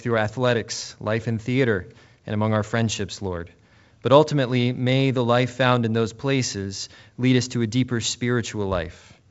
through athletics, life in theater, and among our friendships, Lord. But ultimately, may the life found in those places lead us to a deeper spiritual life,